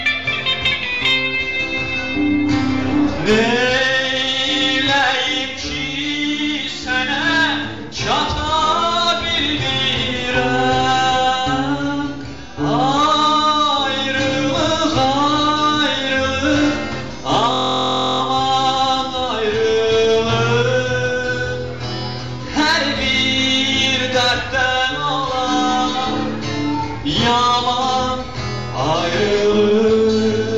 Dileyim ki sana çatabildirem Ayrılık ayrılık aman ayrılık Her bir dertten olan yaman ayrılık